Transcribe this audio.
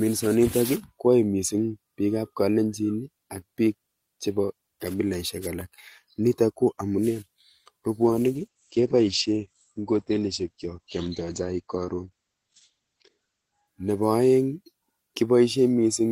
Minsonitok kwoe mising bikap klalenjin ak biik chepo kapileshek alak, nitok ko amune; Rubwonik keboishe eng hotelishekchok kyomdoi chaik karon. Nepo oeng keboishe mising